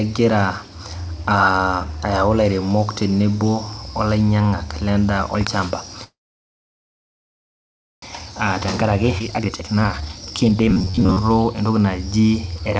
egira a ayau lairemok tenebo olainyangak lendaa ,tenkaraki agritec nidim kinoto entoki naji